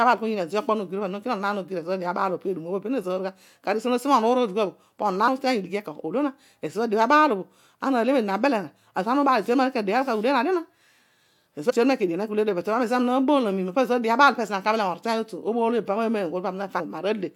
adiobhō abạal ō pedum obho benaan siibha na si momuur obhō po onon aar ōlo uteiy odighi ekona ōolo na. Ezobho adio bho abaal o, ana na le median abele anon aar oolo na ezobo ami nabōol amiim ō pezo lo aami kabele momol to tu ōbōol ibam ekana ōolō